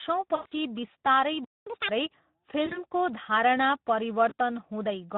वर्षौँपछि बिस्तारै बिस्तारै फिल्मको धारणा परिवर्तन हुँदै